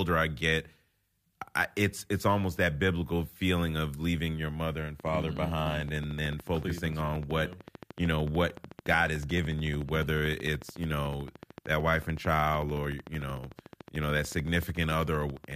older I get, I, it's it's almost that biblical feeling of leaving your mother and father mm-hmm. behind, and then focusing on what yeah. you know what God has given you, whether it's you know that wife and child, or you know you know that significant other